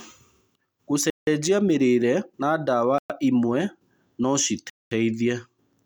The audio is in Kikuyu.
gũcenjia mĩrĩre na ndawa imwe no citeithie.